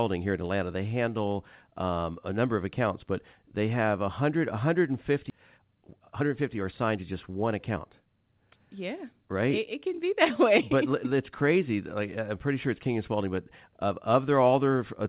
Spalding here in Atlanta. They handle um, a number of accounts, but they have 100, 150 150 are assigned to just one account. Yeah right? It, it, can be that way. but it's crazy. Like I'm pretty sure it's King and Spalding, but of, of their all their